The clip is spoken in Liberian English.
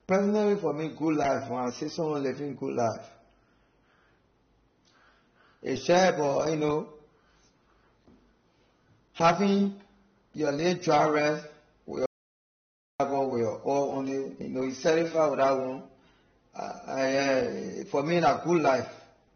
Personally for me good life when I say someone living good life a just about you know having your lay dry rice with bitterball with your oil on it you know you satisfy with la one for me la good life